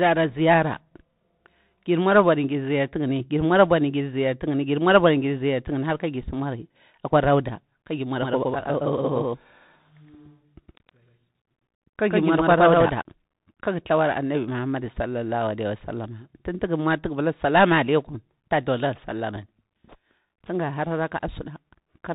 jirara ziyara jir mauri abauni jir ziyarta yirni jirmauri abauni jir ziyartu yini har ka jir su mauri akwa rauda kajir mauri akwa rauda kaga thawai annabi mohammadu sallallahu alaihu wasallam tuntu ga mau antu ga pula salamu alaikum ta thulaga salamani tunga hara raka''a suda kara